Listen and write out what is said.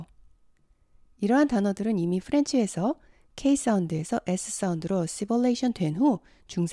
이러한 단어들은 이미 프렌치에서 K 사운드에서 S 사운드로 시벌레이션 된 후 중세